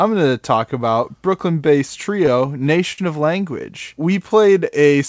I'm going to talk about Brooklyn based trio Nation of Language. We played a